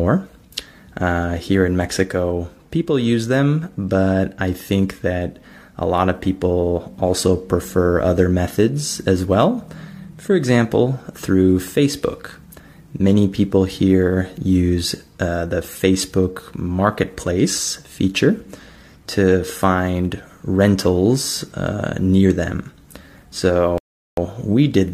more. Uh, here in Mexico, people use them, but I think that a lot of people also prefer other methods as well for example, through Facebook. Many people here use uh, the Facebook Marketplace feature to find rentals uh, near them. So we did